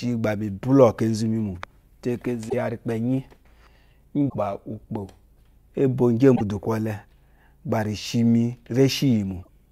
shigbá ibulí kézú múmó kíyá rigbenyi igi gbá úkpó ɛ́bo` gee kùdú kòlé gbá reshimi reshiyimú